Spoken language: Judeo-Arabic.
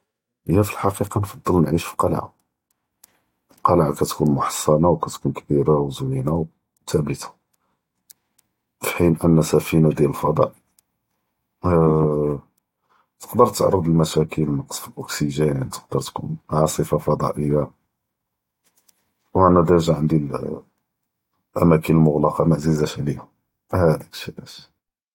היא פאלחקיקה נفضل נעיש פקליעה, אלקליעה כתכון מחצ'נה וכאתכון גדולה וזווינה ות'אבתה, פחין אן אלספינה דיאל אלפצ'אא, אה תקדאר תעתארצ ללמשאכל ו נקצ פאלאוכסיג'ין, תקדאר תכון עאספה פצ'אאיה, ו אני דיג'א ענדי לאמאכן אלמגלוקה מאעזיזאש עליא.